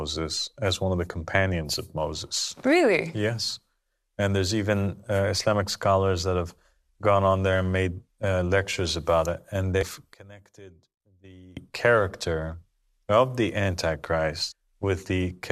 Moses as one of the companions of Moses. Really? Yes. And there's even uh, Islamic scholars that have gone on there and made uh, lectures about it, and they have connected the character of the Antichrist with the